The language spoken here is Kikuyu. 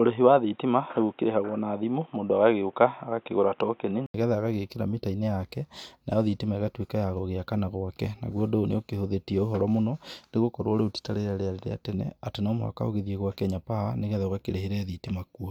Urĩhi wa thitima, rĩu ũkĩrĩhagwo na thimũ, mũndũ agagĩũka agakigũra na tokeni, nĩgetha agagĩkĩra tokeniinĩ yake, nayo thitima ĩgatũĩka ya gwakana gwake, naguo undũ ũyũ nĩĩ ũkĩhuthĩĩtie ũhoro mũno, nĩĩ gũkorwo rĩũ tita rĩrĩa rĩarĩ rĩa tene, atĩ no muhaka ũthie gwa kenya power nĩgetha ũgakĩrĩhĩre thitima kuo.